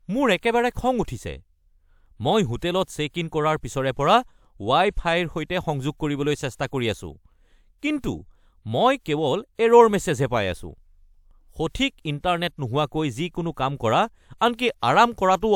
মোৰ একেবাৰে খং উঠিছে! মই হোটেলত চে'ক ইন কৰাৰ পিছৰে পৰা ৱাই-ফাইৰ সৈতে সংযোগ কৰিবলৈ চেষ্টা কৰি আছো, কিন্তু মই কেৱল এৰ'ৰ মেছেজ হে পাই আছো। সঠিক ইণ্টাৰনেট নোহোৱাকৈ যিকোনো কাম কৰা, আনকি আৰাম কৰাটোও